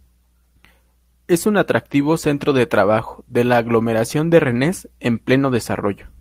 Es un atractivo centro de trabajo de la aglomeración de Rennes en pleno desarrollo.